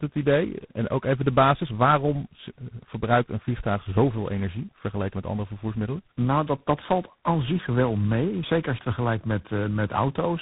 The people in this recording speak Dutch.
het idee. En ook even de basis, waarom eh, verbruikt een vliegtuig zoveel energie vergeleken met andere vervoersmiddelen? Nou, dat, dat valt aan zich wel mee. Zeker als je het vergelijkt met, eh, met auto's.